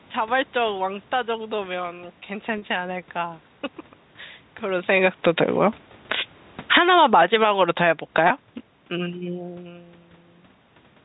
자발적 왕따 정도면 괜찮지 않을까. 그런 생각도 들고요. 하나만 마지막으로 더 해볼까요? 음,